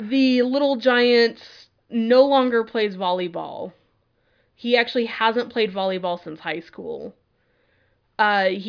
The Little Giants no longer plays volleyball. He actually hasn't played volleyball since high school. Uh,